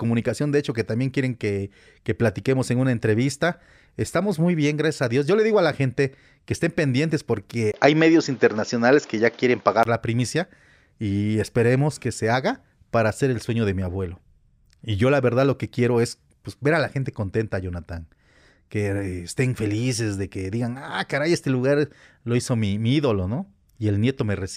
comunicación, de hecho, que también quieren que, platiquemos en una entrevista. Estamos muy bien, gracias a Dios. Yo le digo a la gente que estén pendientes porque hay medios internacionales que ya quieren pagar la primicia y esperemos que se haga para hacer el sueño de mi abuelo. Y yo la verdad lo que quiero es pues, ver a la gente contenta, Jonathan. Que eh, estén felices de que digan, ah, caray, este lugar lo hizo mi, mi ídolo, ¿no? Y el nieto me